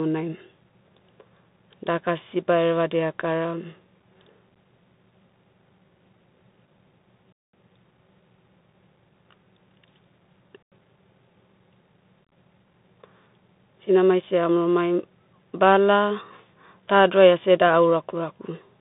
Daka sisiba herevadia akaram. Sinamai sea maoromaim, bala, ta adrai aseda au rakuraku.